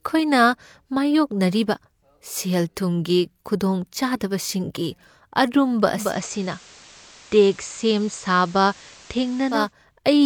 ꯑꯩꯈꯣꯏꯅ ꯃꯥꯢꯌꯣꯛꯅꯔꯤꯕ ꯁꯦꯜ ꯊꯨꯝꯒꯤ ꯈꯨꯗꯣꯡꯆꯥꯗꯕꯁꯤꯡꯒꯤ ꯑꯔꯨꯝꯕ ꯑꯁꯤꯅ ꯇꯦꯛꯁ ꯁꯦꯝꯁꯥꯕ ꯊꯦꯡꯅꯅꯕ